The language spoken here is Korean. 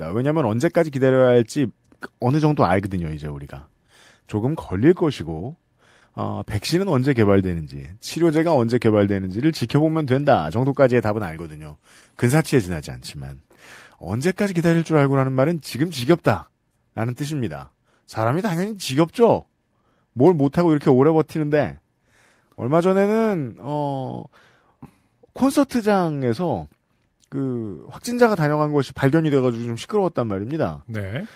왜냐하면 언제까지 기다려야 할지 어느 정도 알거든요. 이제 우리가 조금 걸릴 것이고 어, 백신은 언제 개발되는지 치료제가 언제 개발되는지를 지켜보면 된다 정도까지의 답은 알거든요. 근사치에 그 지나지 않지만 언제까지 기다릴 줄 알고라는 말은 지금 지겹다라는 뜻입니다. 사람이 당연히 지겹죠. 뭘 못하고 이렇게 오래 버티는데 얼마 전에는 어. 콘서트장에서 그 확진자가 다녀간 것이 발견이 돼가지고 좀 시끄러웠단 말입니다. 네.